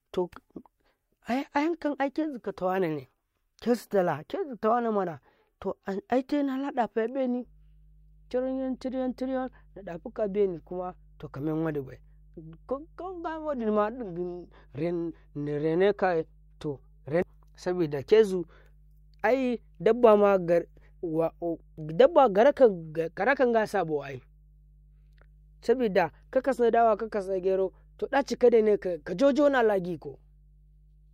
to ayankan ai ai ayan kan aikezitawa nana kazi tala kizi tawana mana to aine nala ɗafa baini tiriyan tiriyan naɗafuko beni kuma to ka men waɗi bai to gawa dima narene kaye to sabida kezu ai dabbama gara kanga sabo ai sabida kakasna dawa ka ka kakasna gero to ɗaci kadene kayeka JoJo nala gikau.